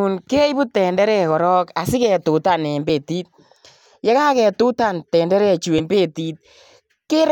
keibu tenderek korok asi ketutan eng bek, ye kaketutan